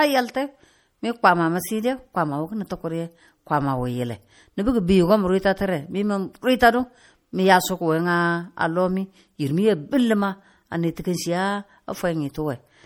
yalte me Kwama mi side mi Kwama we ki̱nin tukuri Kwama wile. nubu ki̱ biyu ko mi rita ti̱re mi mi ritanu mi ya suko we a lomi mi yirmi a bib li̱mang a ne ti̱kanci a fwintu we